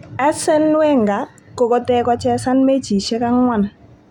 Arsene Wenger kokeete kochesan mechisiek angwan